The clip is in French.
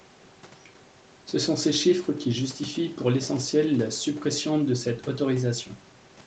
Ce sont ces chiffres qui justifient pour l’essentiel la suppression de cette autorisation.